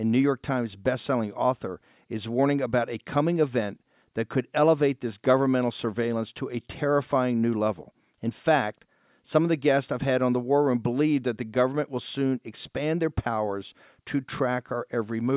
and New York Times bestselling author, is warning about a coming event that could elevate this governmental surveillance to a terrifying new level. In fact, some of the guests I've had on the war room believe that the government will soon expand their powers to track our every